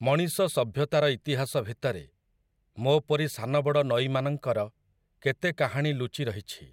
ମଣିଷ ସଭ୍ୟତାର ଇତିହାସ ଭିତରେ, ମୋ'ପରି ସାନବଡ଼ ନଈମାନଙ୍କର, କେତେ କାହାଣୀ ଲୁଚି ରହିଛି ।